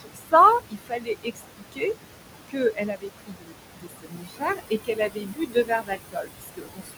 pour ça, il fallait expliquer qu'elle avait pris donc des somnifères et qu'elle avait bu deux verres d'alcool, puisque ensuite